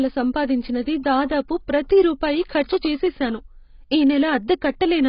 సంపాదించినది దాదాపు ప్రతి రూపాయి ఖర్చు చేసేసాను. ఈ నెల అద్దె